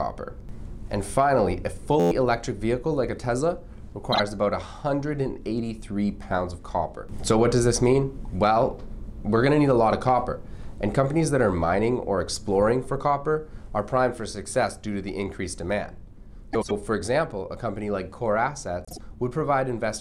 copper. And finally, a fully electric vehicle like a Tesla requires about 183 pounds of copper. So what does this mean? Well, we're gonna need a lot of copper. And companies that are mining or exploring for copper are primed for success due to the increased demand. So, for example, a company like Core Assets would provide investors